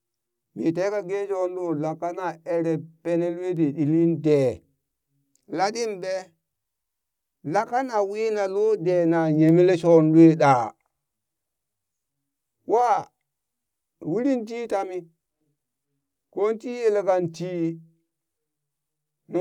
mi teka gesho lo lat kana ere pene lue ti ɗilin delatɗi ɓe? lat kana wi na lo de na yemle shon lue ɗaa ɓwa urin ti tami ko ti yela kanti nuŋ